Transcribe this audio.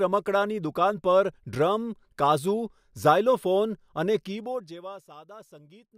રમકડાની દુકાન પર drum, kazoo, xylophone અને કીબોર્ડ જેવા સાદા સંગીતનાં